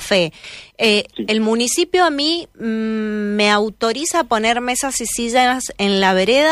café. Eh, el municipio a mí mm, me autoriza a poner mesas y sillas en la vereda